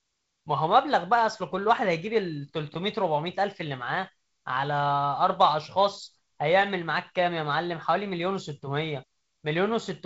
ما هو مبلغ بقى اصل كل واحد هيجيب ال 300 400 الف اللي معاه على اربع اشخاص هيعمل معاك كام يا معلم حوالي مليون و600 مليون و600